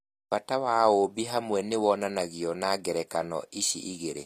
Bata wa ũũmbi hamwe nĩ wonanagio nĩ ngerekano ici igĩrĩ.